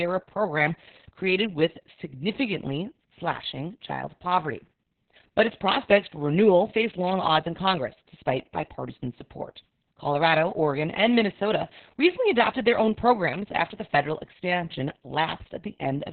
era program created with significantly slashing child poverty. But its prospects for renewal face long odds in Congress, despite bipartisan support. Colorado, Oregon, and Minnesota recently adopted their own programs after the federal expansion lapsed at the end of